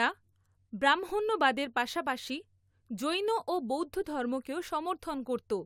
ব্রাহ্মণ্যবাদের পাশাপাশি জৈন ও বৌদ্ধধর্মকেও সমর্থন করতো।